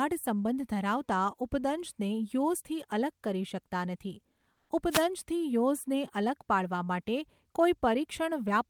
ગાઢસંબંધ ધરાવતા ઉપદંશને યૉઝથી અલગ કરી શકતા નથી, ઉપદંશથી યૉઝને અલગ પાડવા માટે કોઈ પરીક્ષણ